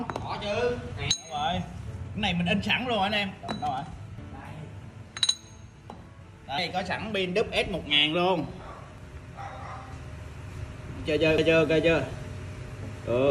không có chứ nè rồi cái này mình in sẵn luôn anh em đâu rồi đây có sẵn pin đúp s một ngàn luôn chơi chơi chơi chơi chơi, chưa